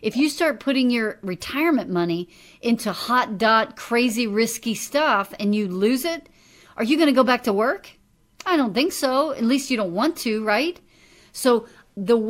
If you start putting your retirement money into hot dot, crazy, risky stuff and you lose it, are you going to go back to work? I don't think so. At least you don't want to, right? So, the